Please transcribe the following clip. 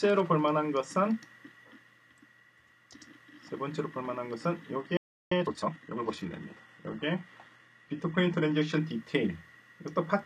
볼 만한 것은 세 번째로 볼 만한 것은 요게 좋죠. 요걸 보시면 됩니다. 요게 비트코인 트랜잭션 디테일 또 파트